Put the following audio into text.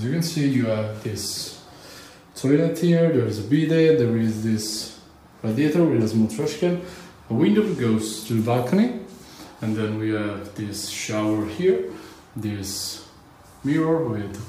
you can see you have this toilet here, there is a bidet, there is this radiator with a small trash can, a window goes to the balcony, and then we have this shower here, this mirror with